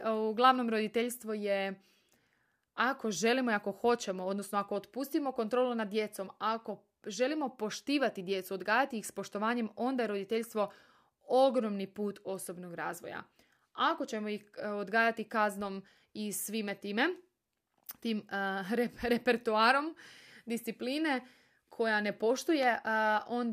uglavnom roditeljstvo je ako želimo i ako hoćemo, odnosno ako otpustimo kontrolu nad djecom, ako želimo poštivati djecu, odgajati ih s poštovanjem, onda je roditeljstvo ogromni put osobnog razvoja. Ako ćemo ih e, odgajati kaznom i svime time, tim uh, repertoarom discipline koja ne poštuje, e, onda,